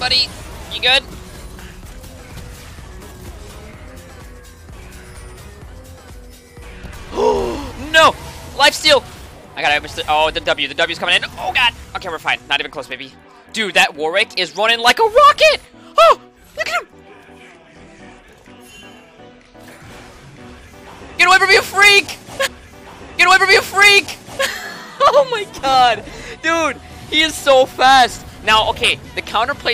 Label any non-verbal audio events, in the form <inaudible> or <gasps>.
buddy. You good? <gasps> no! Life steal. I gotta miss the- Oh, the W. The W's coming in. Oh, God. Okay, we're fine. Not even close, baby. Dude, that Warwick is running like a rocket! Oh! Look at him! Get away from me, freak! <laughs> oh, my God. Dude, he is so fast. Now, okay, the counterplay